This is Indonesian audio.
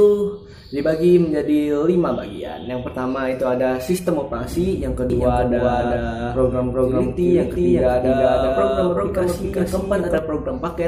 itu dibagi menjadi lima bagian. Yang pertama itu ada sistem operasi, yang kedua ada program utility, yang ketiga ada program aplikasi, yang keempat ada program paket,